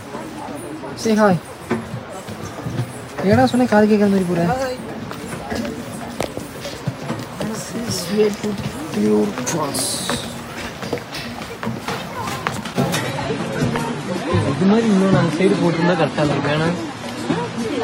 Say hi. 얘가 손에 가르게 가는 놀이 보래. This is made to pure trust. இது மாதிரி இன்னும் நம்ம சைடு போட்டிருந்தா கரெக்டாக இருக்கும் ஏன்னா